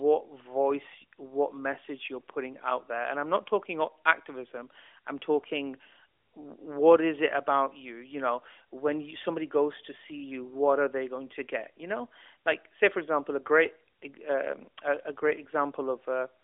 what voice, what message you're putting out there. And I'm not talking activism. I'm talking what is it about you you know when you somebody goes to see you what are they going to get you know like say for example a great um, a, a, great example of a,